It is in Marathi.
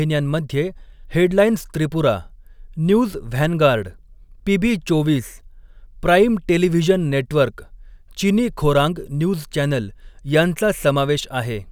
वाहिन्यांमध्ये headlines Tripura, news vanguard, PB चोवीस, प्राइम टेलिव्हिजन नेटवर्क, चिनी खोरांग न्यूज चॅनेल यांचा समावेश आहे.